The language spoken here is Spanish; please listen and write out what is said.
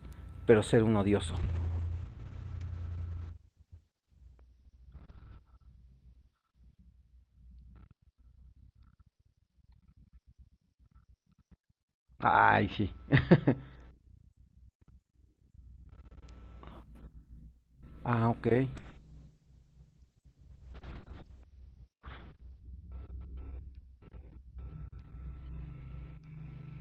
pero ser un odioso? Ay, sí. Ah, ok.